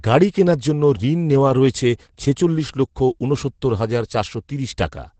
গাড়ি কেনার জন্য ঋণ নেওয়া রয়েছে ছেচল্লিশ লক্ষ ঊনসত্তর হাজার চারশো তিরিশ টাকা